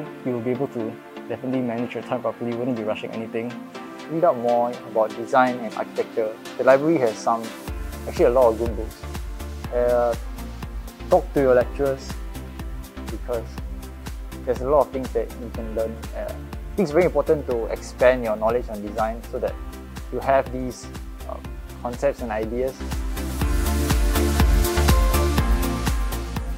You'll be able to definitely manage your time properly, you wouldn't be rushing anything. Read up more about design and architecture. The library has some, actually a lot of good books. Uh, talk to your lecturers because there's a lot of things that you can learn. Uh, I think it's very important to expand your knowledge on design so that you have these concepts and ideas.